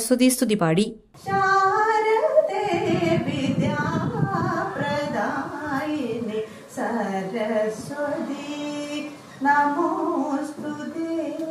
സരസ്വതി സ്തുതി പാടി സരസ്വതി